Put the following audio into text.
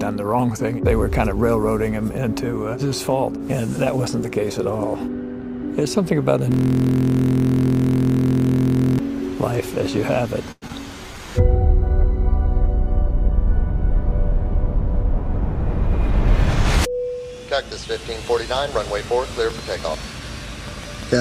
done the wrong thing. They were kind of railroading him into uh, his fault, and that wasn't the case at all. There's something about a life as you have it. Cactus 1549, runway 4, clear for takeoff. Cactus